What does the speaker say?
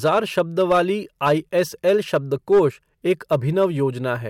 हजार शब्द वाली आईएसएल शब्दकोष एक अभिनव योजना